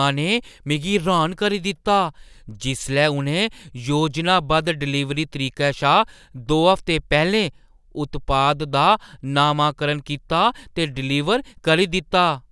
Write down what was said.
ने मिगी र्‌हान करी दित्ता जिसलै उʼनें योजनाबद्ध डलीवरी तरीका शा दो हफ्ते पैह्‌लें उत्पाद दा नमांकरण कीता ते डलीवर करी दित्ता।